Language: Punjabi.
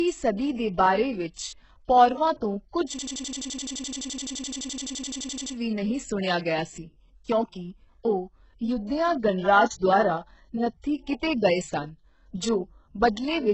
ਸਦੀ ਦੇ ਬਾਰੇ ਵਿੱਚ ਪੌਰਵਾਂ ਤੋਂ ਕੁੱਝ ਵੀ ਨਹੀਂ ਸੁਣਿਆ ਗਿਆ ਸੀ, ਕਿਉਂਕਿ ਉਹ ਯੁਧਿਆ ਗਣਰਾਜ ਦੁਆਰਾ ਨੱਥੀ ਕੀਤੇ ਗਏ ਸਨ, ਜੋ ਬਦਲੇ